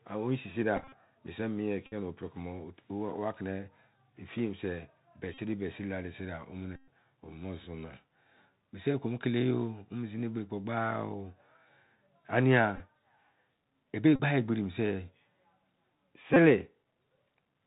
nanaowei sisi ekiyor tai pere-famo, omene zuza na misi ye zuzu kile oh gba enai gbi egberi sei sele